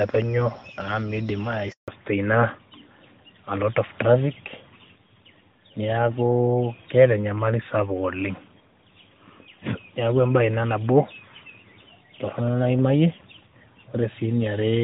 penyo amu miidim ai sustain a a lot of traffic neeku keeta anyamali sapuk oleng', neeku embaye ina nabo torono naimayie. Ore sii eni are